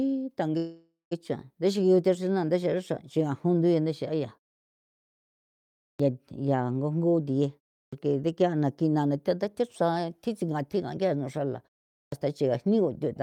thangi cha dexi uthaxri na ntha chia jon nthie ntha xe'ia ya ngu thiye porque re kiana thina na tha nda tji xra tji tsi nga thi ngai ki'a na xrala hasta chiga jnigo ntho